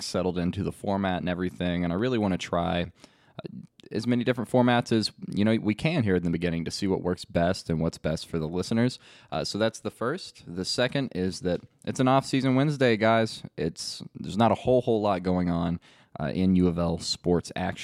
settled into the format and everything. And I really want to try uh, as many different formats as you know we can here in the beginning to see what works best and what's best for the listeners. Uh, so that's the first. The second is that it's an off-season Wednesday, guys. It's there's not a whole whole lot going on uh, in U of L sports action